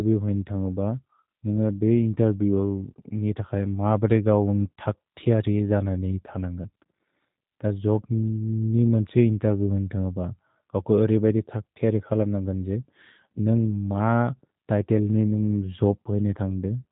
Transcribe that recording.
हैन् तन्ग ब, नन्ग बे इन्तेर्विएव् नित खै म प्रए गवुन् तक् तिअ रेज ननि इत नन्गत्। जोप् नि मन् त्से इन्तेर्विएव् हैन् तन्ग ब, ककु अरिबदि तक् तिअ रे खलप् नन्गन् जिद्, नन्ग् म तैतेल्नि नन्ग् जोप् हैन् तन्ग दे,